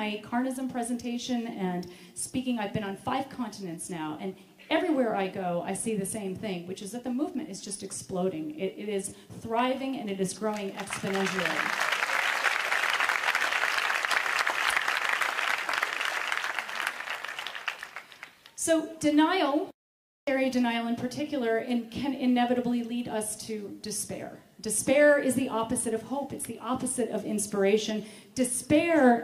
my carnism presentation and speaking, I've been on five continents now, and everywhere I go, I see the same thing, which is that the movement is just exploding. it, it is thriving and it is growing exponentially. So denial, area denial in particular, in, can inevitably lead us to despair. Despair is the opposite of hope. It's the opposite of inspiration. Despair